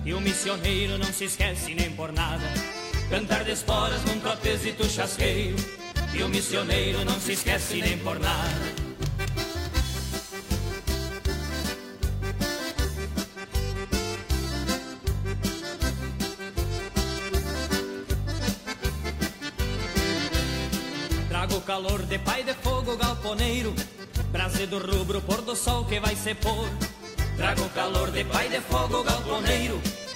e o missioneiro não se esquece nem por nada. Cantar de esporas num trotezito chasqueiro, e o missioneiro não se esquece nem por nada. Trago calor de pai de fogo galponeiro Brase do rubro, pôr do sol que vai se pôr Trago calor de pai de fogo galponeiro